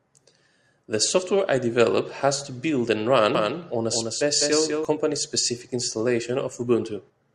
The software I develop has to build and run on a special company-specific installation of Ubuntu.